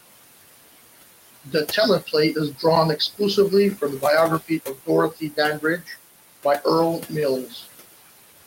The teleplay is drawn exclusively from the biography of Dorothy Dandridge by Earl Mills.